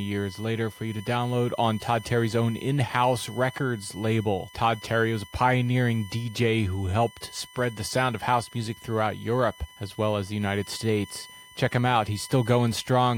years later for you to download on Todd Terry's own in house records label. Todd Terry was a pioneering DJ who helped spread the sound of house music throughout Europe as well as the United States. Check him out. He's still going strong.